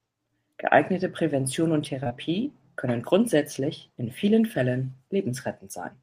Geeignete Prävention und Therapie können grundsätzlich in vielen Fällen lebensrettend sein.